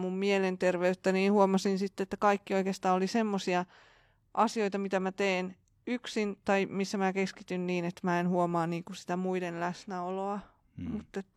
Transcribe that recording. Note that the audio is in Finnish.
mun mielenterveyttä, niin huomasin sitten, että kaikki oikeastaan oli semmoisia asioita, mitä mä teen yksin tai missä mä keskityn niin, että mä en huomaa niin kuin sitä muiden läsnäoloa. Mm. Mutta että,